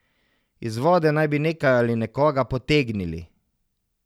Iz vode naj bi nekaj ali nekoga potegnili.